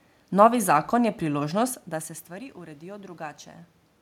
Novi zakon je priložnost, da se stvari uredijo drugače.